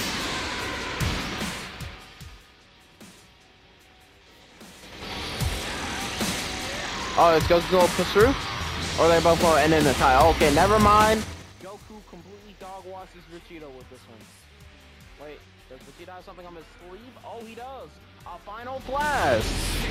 Oh, it's Goku gonna push through? Or they both gonna end in a tie? Okay, never mind. Goku completely dog washes Vegeta with this one. Wait, does Vegeta have something on his sleeve? Oh, he does. A final blast.